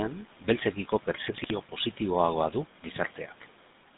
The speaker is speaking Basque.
beltzekiko pertzepzio positiboagoa du gizarteak.